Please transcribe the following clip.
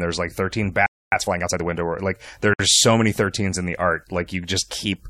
there's like thirteen bats flying outside the window. Or like there's so many thirteens in the art. Like you just keep